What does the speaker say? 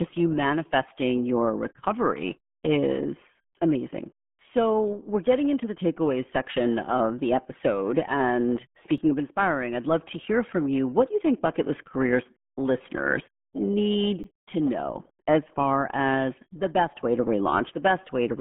just you manifesting your recovery is amazing. So, we're getting into the takeaways section of the episode. And speaking of inspiring, I'd love to hear from you. What do you think List Careers listeners need to know as far as the best way to relaunch, the best way to